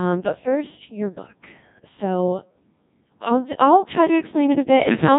Um, but first, your book. So I'll, I'll try to explain it a bit and tell